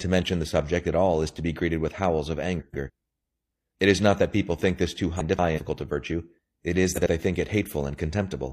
to mention the subject at all is to be greeted with howls of anger. It is not that people think this too high and difficult a virtue, it is that they think it hateful and contemptible.